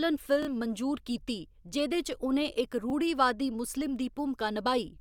Film, मंजूर कीती, जेह्‌‌‌दे च उ'नें इक रूढ़ीवादी मुस्लिम दी भूमका निभाई।